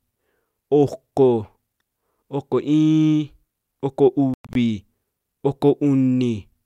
oko, oko iin, oko uvi, oko uni,